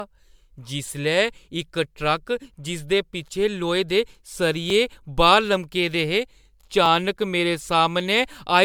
जिसलै इक ट्रक जिसदे पिच्छें लोहे दे सरियें बाह्‌र लमके दे हे, अचानक मेरे सामनै